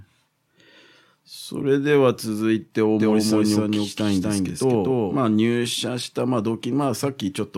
それでは続いて大森さんにお聞きしたいんですけど、まあ、入社した、まあ、動機、まあ、さっきちょっと